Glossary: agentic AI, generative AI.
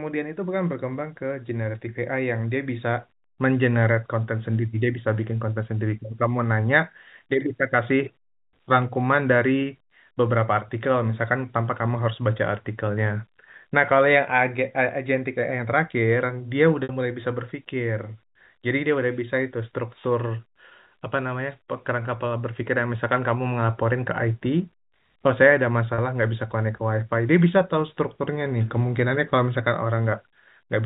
kemudian itu bukan berkembang ke generative AI yang dia bisa mengenerate konten sendiri. Dia bisa bikin konten sendiri. Kalau kamu nanya, dia bisa kasih rangkuman dari beberapa artikel, misalkan tanpa kamu harus baca artikelnya. Nah, kalau yang ag- a- agentic AI yang terakhir, dia udah mulai bisa berpikir. Jadi dia udah bisa itu struktur apa namanya pe- kerangka pola berpikir yang misalkan kamu ngelaporin ke IT, oh saya ada masalah nggak bisa connect ke WiFi. Dia bisa tahu strukturnya nih. Kemungkinannya kalau misalkan orang nggak nggak